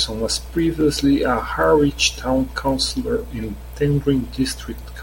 was previously a Harwich Town Councillor and Tendring District